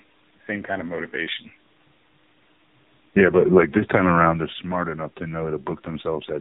same kind of motivation. Yeah, but like this time around, they're smart enough to know to book themselves as